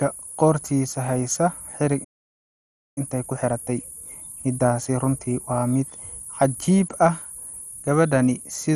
qortiisa heysa xirig intay ku xiratey, midaasi runti waa mid cajiib ah gawadhani